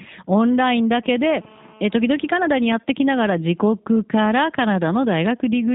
オンラインだけでえ時々カナダにやってきながら自国からカナダの大学ディグ